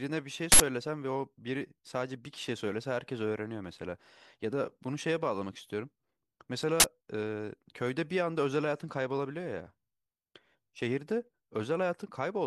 birine bir şey söylesen ve o biri sadece bir kişiye söylese herkes öğreniyor mesela. Ya da bunu şeye bağlamak istiyorum. Mesela e, köyde bir anda özel hayatın kaybolabiliyor ya. Şehirde özel hayatın kaybolsa